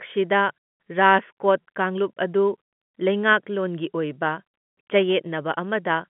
ꯃꯔꯛꯁꯤꯗ, ꯔꯥꯖꯀꯣꯠ ꯀꯥꯡꯂꯨꯞ ꯑꯗꯨ ꯂꯩꯉꯥꯛꯂꯣꯟꯒꯤ ꯑꯣꯏꯕ ꯆꯌꯦꯠꯅꯕ ꯑꯃꯗ